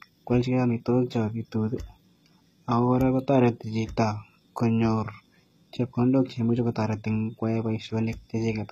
kwolchine amitwokik chebo betut ak ko kora kotoreti chito konyor chepkondok cheimuche kotoret eng' koyaen boishonik chekikitaban